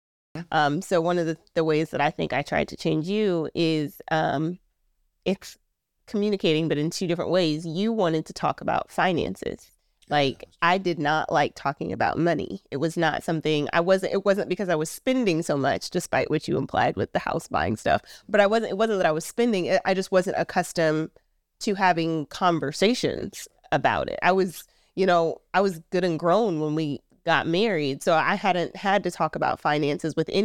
um, so one of the, the ways that i think i tried to change you is um, it's communicating, but in two different ways. You wanted to talk about finances. Like I did not like talking about money. It was not something I wasn't it wasn't because I was spending so much despite what you implied with the house buying stuff, but I wasn't it wasn't that I was spending, I just wasn't accustomed to having conversations about it. I was, you know, I was good and grown when we got married, so I hadn't had to talk about finances with